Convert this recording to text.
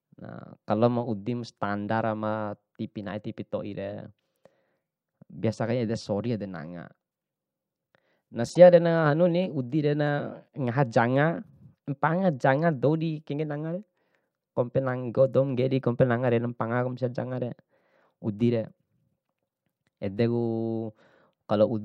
kalo ma udi standara ma ti ipi nae, ti ipi toi re, biasa kai ede sori ede nanga. Na siade na hanuni udire na ngaha janga, panga janga dou dikengge nangare, kompe dou ma nge'e dikompe nangare na panga ba sia jangare, udire. Edeku kalo